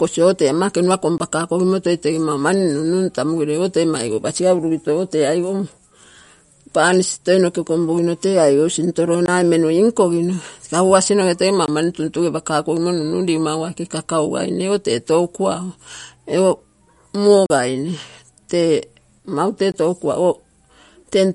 kosiogo tee ama ekeuna konpagagokimo toi tege mau mani nunum. Tamu gere ogo ito maigou pasiga. Urugitogo tee aiko poi danisi toi konpoipogino tee ai gou sintolo nagai menu inkogino kaugasinoge toi tege maumani tuntugepagagokimo numnum. Ligonma aike kakau gaina ogo tee tou kuago. Ee ogo mu gainae, tee maute tou kuago